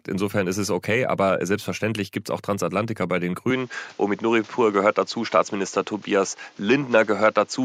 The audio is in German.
Insofern ist es okay, aber selbstverständlich gibt es auch Transatlantiker bei den Grünen. Omid Nuripur gehört dazu, Staatsminister Tobias Lindner gehört dazu.